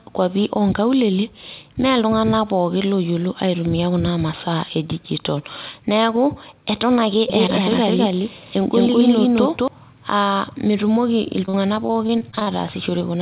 kwapi oonkaulele mee iltunganak pookin oyiolo aitumia kuna masaa e digitl neku aton ake eeta sirkali engolikinoto aa metukimoki iltunganak poooki aatasishore kuna